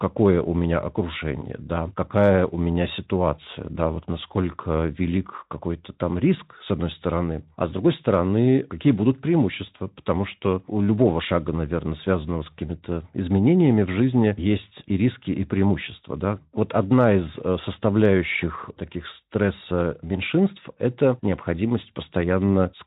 какое у меня окружение, да, какая у меня ситуация, да, вот насколько велик какой-то там риск, с одной стороны, а с другой стороны, какие будут преимущества, потому что у любого шага, наверное, связанного с какими-то изменениями в жизни, есть и риски, и преимущества, да. Вот одна из э, составляющих таких стресса меньшинств – это необходимость постоянно постоянно